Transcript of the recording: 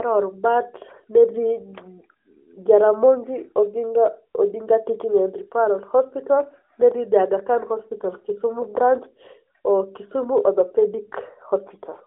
orubat netii Jaramogi Oginga Odinga teaching and referral hospital, netii The Agha Khan hospital Kisumu branch, o Kisumu orthopedic hospital.